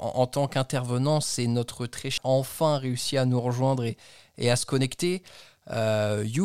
en, tant qu'intervenant. C'est notre très cher enfin réussi à nous rejoindre et, à se connecter. Euh,